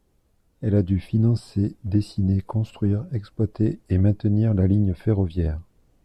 Elle a dû financer, dessiner, construire, exploiter et maintenir la ligne ferroviaire.